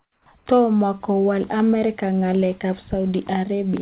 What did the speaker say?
Tomokowol Amerika ngalek ab Saudi Arabia.